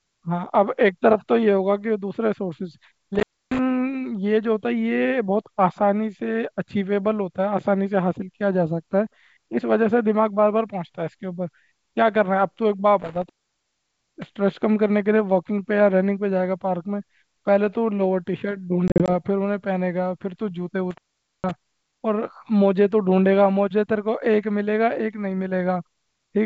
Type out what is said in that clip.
हाँ अब एक तरफ तो ये होगा कि दूसरे सोर्सेज ये जो होता है ये बहुत आसानी से अचीवेबल होता है आसानी से हासिल किया जा सकता है इस वजह से दिमाग बार बार पहुंचता है इसके ऊपर क्या करना है अब तो एक बात स्ट्रेस कम करने के लिए वॉकिंग पे या रनिंग पे जाएगा पार्क में पहले तो लोअर टी शर्ट ढूंढेगा फिर उन्हें पहनेगा फिर तो जूते वूते और मोजे तो ढूंढेगा मोजे तेरे को एक मिलेगा एक नहीं मिलेगा ठीक